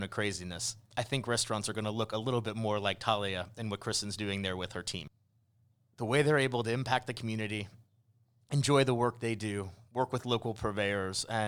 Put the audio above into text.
craziness, I think restaurants are going to look a little bit more like Thalia and what Kristen's doing there with her team. The way they're able to impact the community, enjoy the work they do, work with local purveyors,